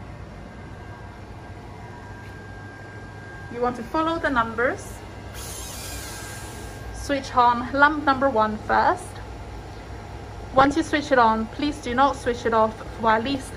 You want to follow the numbers switch on lamp number one first. Once you switch it on, please do not switch it off for at least